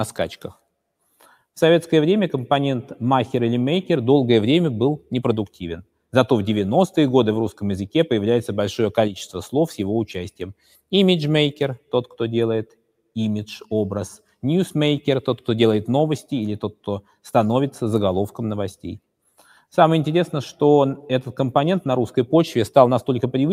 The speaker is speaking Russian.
скачках. В советское время компонент махер или мейкер долгое время был непродуктивен – Зато в 90-е годы в русском языке появляется большое количество слов с его участием. Имиджмейкер – тот, кто делает имидж, образ. Ньюсмейкер – тот, кто делает новости или тот, кто становится заголовком новостей. Самое интересное, что этот компонент на русской почве стал настолько